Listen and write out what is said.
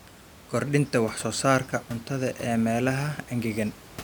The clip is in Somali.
Kordhinta wax soo saarka cuntada ee meelaha engegan.